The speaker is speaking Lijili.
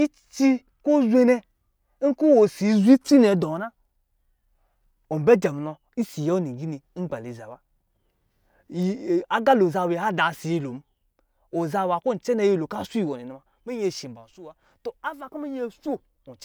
Itsi kɔ̄ ɔ zwe nɛ, nkɔ̄ osi zwe itsi nɔ̄ dɔ na, ɔ bɛ jɛ munɔ isi yɛ wɔ nigini, ngbaliza wa agalo zaa nwi hadaa si nyɛlom, wɔ za nwā kɔ̄ ɔ cɛnɛ nyɛlo kaa swo wɔnɛ muna, minyɛ shi ban so wa. Tɔ avan kɔ̄ minyɛ swo, wɔ